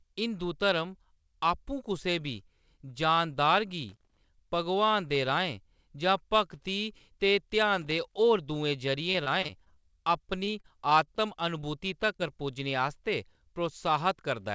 हिंदू धर्म आपूं कुसै बी जानदार गी भगवान दे राहें जां भगती ते ध्यान दे होर दुए जरिये राहें अपनी आतम-अनुभूति तक्कर पुज्जने आस्तै प्रोत्साहत करदा